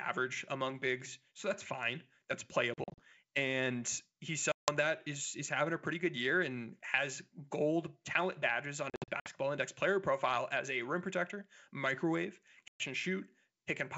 average among bigs, so that's fine. That's playable and he's someone that is is having a pretty good year and has gold talent badges on his basketball index player profile as a rim protector, microwave, catch and shoot, pick and